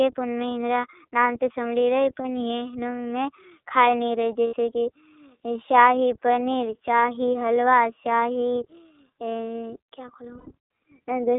पुन में इन्तियास नु नाम ते समली रहे पुन ये नु में खाये नहीं रहे। शाही पनीर, शाही हलवा, शाही